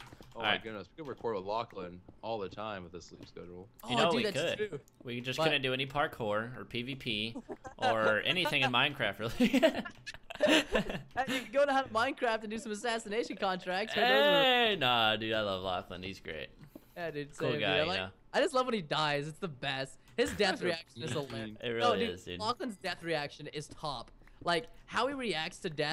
Oh all my right. goodness, we could record with Lachlan all the time with this sleep schedule. Oh, you know, dude, we could. True. We just but... couldn't do any parkour or PvP or anything in Minecraft, really. you could go to Minecraft and do some assassination contracts. Hey, nah, dude, I love Lachlan. He's great. Yeah, dude. Cool guy, I, like, yeah. I just love when he dies. It's the best. His death reaction is hilarious. It really no, dude, is, dude. Lachlan's death reaction is top. Like, how he reacts to death